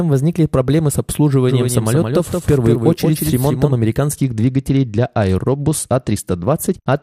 возникли проблемы с обслуживанием самолетов в первую очередь с ремонтом американских двигателей для Аэробус А320,